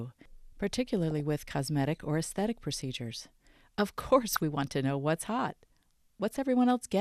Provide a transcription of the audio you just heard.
particularly with cosmetic or aesthetic procedures. Of course, we want to know what's hot. What's everyone else